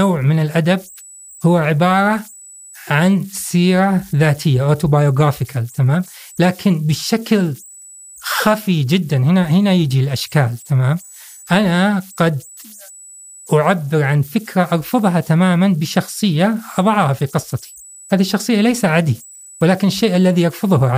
نوع من الادب هو عباره عن سيره ذاتيه اوتوبايوغرافيكال تمام لكن بشكل خفي جدا هنا هنا يجي الاشكال تمام انا قد اعبر عن فكره ارفضها تماما بشخصيه اضعها في قصتي هذه الشخصيه ليس عادي ولكن الشيء الذي يرفضه